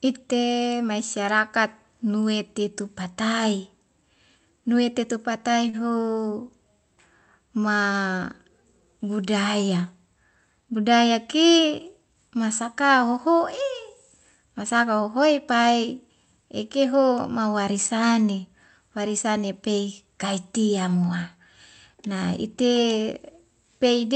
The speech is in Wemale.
Ikte maisyarakat nuetetu patai nuetetu patai ho ma budaya budaya ki masaka hoho'i masaka hohoi pai ekeho mawarisane warisane pei kaitgia moa na ite pei